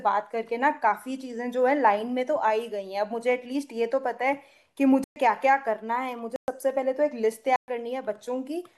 बात करके ना काफ़ी चीज़ें जो है लाइन में तो आ ही गई हैं अब मुझे एटलीस्ट ये तो पता है कि मुझे क्या क्या करना है मुझे सबसे पहले तो एक लिस्ट तैयार करनी है बच्चों की